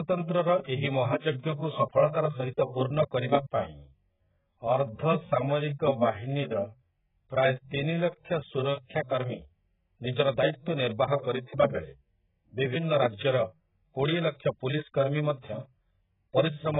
ଗଣତନ୍ତ୍ରର ଏହି ମହାଯଜ୍ଞକୁ ସଫଳତାର ସହିତ ପୂର୍ଣ୍ଣ କରିବା ପାଇଁ ଅର୍ଦ୍ଧ ସାମରିକ ବାହିନୀର ପ୍ରାୟ ତିନି ଲକ୍ଷ ସୁରକ୍ଷାକର୍ମୀ ନିଜର ଦାୟିତ୍ୱ ନିର୍ବାହ କରିଥିବାବେଳେ ବିଭିନ୍ନ ରାଜ୍ୟର କୋଡ଼ିଏ ଲକ୍ଷ ପୁଲିସ୍‌ କର୍ମୀ ମଧ୍ୟ ପରିଶ୍ରମର